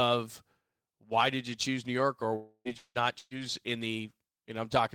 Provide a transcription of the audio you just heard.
of why did you choose New York or did not choose in the, and I'm talking